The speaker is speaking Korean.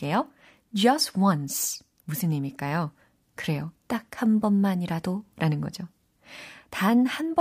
Just once. 무슨 의미일까요? 그래요. 딱 한 번만이라도 라는 거죠. 단 한